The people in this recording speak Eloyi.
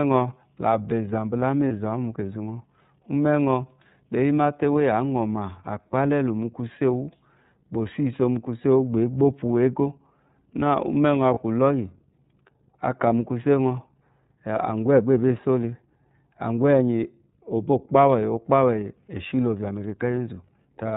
ŋɔ la bà ɛ̀zà mbula ámɛ̂zà wú mu kenzu ŋɔ, úmɛ́ ŋɔ, la e yí máte éwó yì ǎ ŋɔ̀mà, à kpálà ɛ́lù mu kwusê wú, gbà ò só isso mu kwusé wú gbà ě gbà ópwu égó. Nâ úmɛ́ ŋɔ a kwu ùlɔ́yì, a kà mu kwusé ŋɔ ɛr àŋgwɛ̂ gbá è bée só le. Àŋgwɛ̂ ɛnyì ò bô kpá wu ɛ̀yì, o kpá wu ɛ̀yì è shí lovà mɛkɛkà íyì énzù, te,